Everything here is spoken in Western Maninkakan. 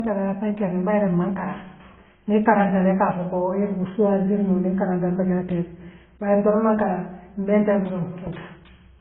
tara fenke duŋ bare maŋ karaŋ niŋ i karantale ikaafo koo yee muŋ suaassiir muŋ nii karanta nko ňaal tee bar ntool maan karaŋ mee ta doroŋ poor.